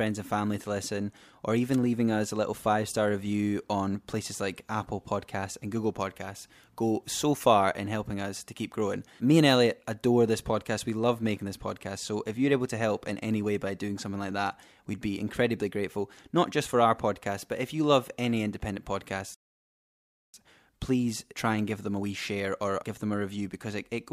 friends and family to listen or even leaving us a little five star review on places like Apple Podcasts and Google Podcasts go so far in helping us to keep growing. Me and Elliot adore this podcast. We love making this podcast. So if you're able to help in any way by doing something like that, we'd be incredibly grateful, not just for our podcast, but if you love any independent podcasts, please try and give them a wee share or give them a review because it, it